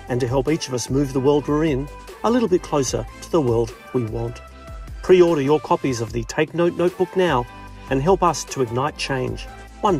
and to help each of us move the world we're in a little bit closer to the world we want. Pre order your copies of the Take Note Notebook now and help us to ignite change, one